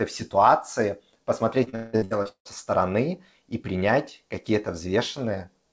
в ситуации, посмотреть на это дело все со стороны и принять какие-то взвешенные,